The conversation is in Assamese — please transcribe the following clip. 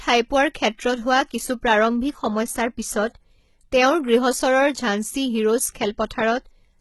ঠাই পোৱাৰ ক্ষেত্ৰত হোৱা কিছু প্ৰাৰম্ভিক সমস্যাৰ পিছত তেওঁৰ গৃহচহৰৰ ঝান্সী হিৰোজ খেলপথাৰত